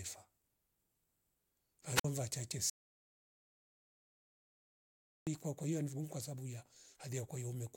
lefa valu vachache mbeli kwakwa hiyu anavum kwasabu ya hali yakweyo umekuwenda